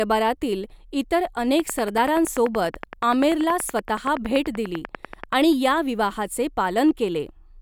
दरबारातील इतर अनेक सरदारांसोबत आमेरला स्वतः भेट दिली आणि या विवाहाचे पालन केले.